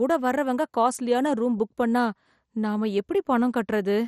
கூட வர்றவங்க காஸ்டலியான ரூம் புக் பண்ணா நம்ம எப்படி பணம் கட்டறது?